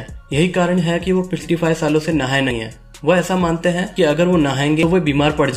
यही कारण है कि वो पिछले 65 सालों से नहाए नहीं है वह ऐसा मानते हैं कि अगर वो नहाएंगे तो वे बीमार पड़